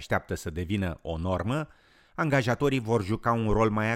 așteaptă să devină o normă, angajatorii vor juca un rol mai